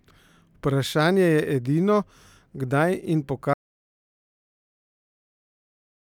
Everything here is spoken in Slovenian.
Vprašanje je edino, kdaj in po